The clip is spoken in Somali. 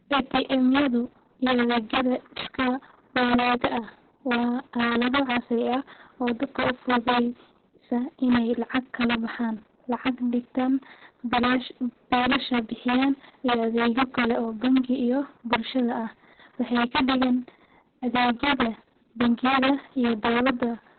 ATM-yadu iyo adeegyada iskaa-u-adeegga ah waa aalado casri ah oo dadka u fududeeya inay lacag kala baxaan, lacag dhigtaan, biilasha bixiyaan, iyo adeegyo kale oo bangi iyo bulshada ah. Waxay ka dhigaan adeegyada bangiyada iyo dowladda